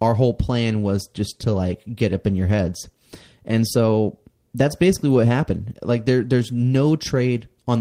our whole plan was just to like get up in your heads. And so that's basically what happened. Like there, there's no trade on